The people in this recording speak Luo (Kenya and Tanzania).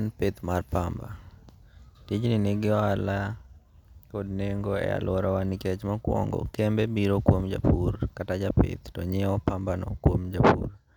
pinth mar mamba, tijni nigi ohala kod nengo' e aluorawa nikech mokuongo' kembe biro kuom japur kata ja pith ti nyiewo pambano kuom japur